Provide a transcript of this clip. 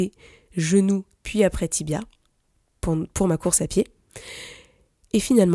genou puis après tibia pour, pour ma course à pied. Et finalement,